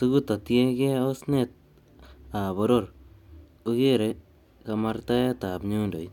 suguta che tiengee osnet ab boror, ko geere kamartaetab nyundoit.